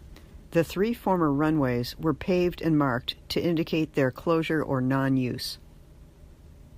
The three former runways were paved and marked to indicate their closure or non-use.